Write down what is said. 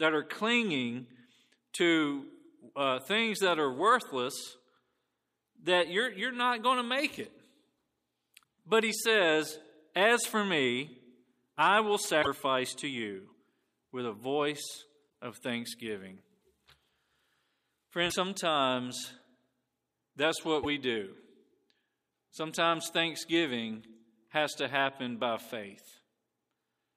that are clinging to uh, things that are worthless that you're, you're not going to make it. But he says, As for me, I will sacrifice to you with a voice of thanksgiving. Friends, sometimes that's what we do. Sometimes thanksgiving has to happen by faith.